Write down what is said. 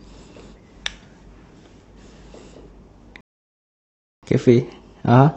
cafe uh